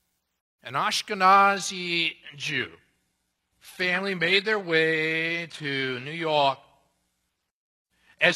an Ashkenazi Jew, family made their way to New York as